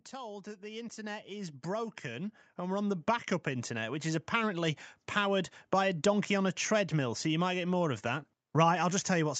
told that the internet is broken and we're on the backup internet, which is apparently powered by a donkey on a treadmill, so you might get more of that. Right, I'll just tell you what's